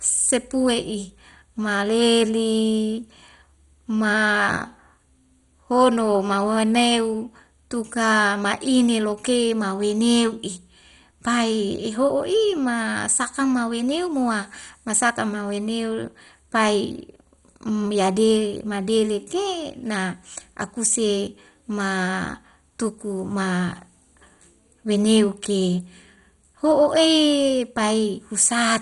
Sepue'i maleli ma hono mawaneu tuka ma'ine loke maweneu 'i pai ihoho'i ma saka ma weneu mua masaka ma weneu pai myade madeleke na akuse ma tuku ma weneu ke hoho'e pai husate'i